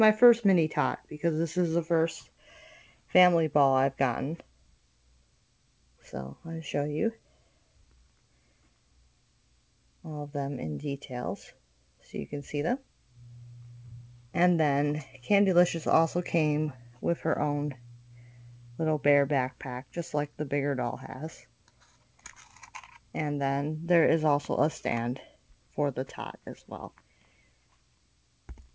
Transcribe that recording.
my first mini tot because this is the first family ball I've gotten. So I'll show you all of them in details so you can see them. And then Candylicious also came with her own little bear backpack, just like the bigger doll has. And then there is also a stand for the tot as well.